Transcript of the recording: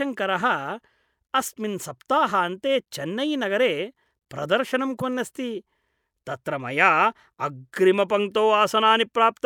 रविशङ्करः अस्मिन् सप्ताहान्ते चेन्नै नगरे प्रदर्शनं कुर्वन् अस्ति | तत्र मया अग्रिम पङ्क्तौ आसनानि प्राप्तानि!